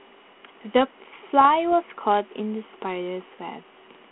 the fly was caught in the spider's web